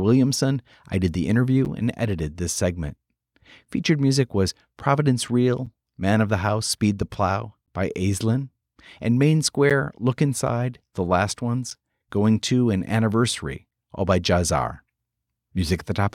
Williamson, I did the interview and edited this segment. Featured music was Providence Reel, Man of the House, Speed the Plow by Aislinn, and Main Square, Look Inside, The Last Ones, Going to an Anniversary, all by Jazar. Music at the top